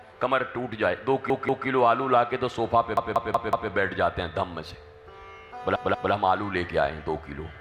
कमर टूट जाए दो किलो आलू लाके तो सोफा पे बैठ जाते हैं धम्म से बोला हम आलू लेके आए हैं दो किलो